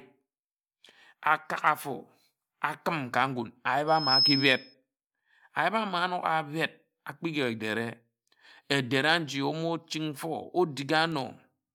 akak áfo okim ka nkún ayip áma aki bet ayip ama anok a bet akpik edere edere aji amō ochin mfo odik áno